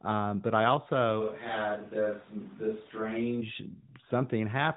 Um, but I also had this this strange something happen